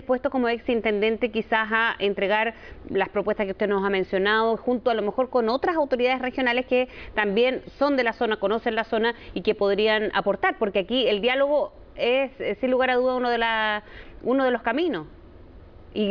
dispuesto como exintendente quizás a entregar las propuestas que usted nos ha mencionado, junto a lo mejor con otras autoridades regionales que también son de la zona, conocen la zona y que podrían aportar, porque aquí el diálogo es, sin lugar a duda uno de, la, uno de los caminos y,